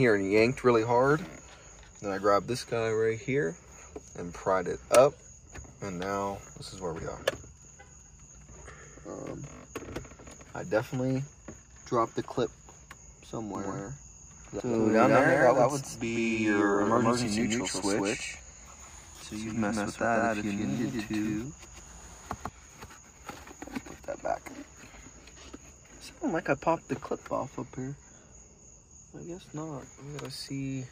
here and yanked really hard. Then I grabbed this guy right here and pried it up. And now this is where we are. Um, I definitely dropped the clip somewhere. So down there, that would be your emergency neutral switch. So you'd mess with that if you needed to. Put that back. Sound like I popped the clip off up here. I guess not. We gotta see